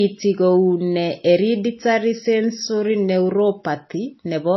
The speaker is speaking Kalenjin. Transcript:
kiinti ko wuuy nee hereditary sensory neuropathy nebo